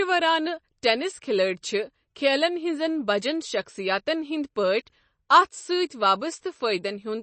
پیشورانہٕ ٹینس کھلٲڑۍ چھ کھیلن ہٕنٛزن بجن شخصیاتن ہٕنٛدِ پٲٹھۍ اتھ سۭتۍ وابسطہٕ فٲیدن ہنٛد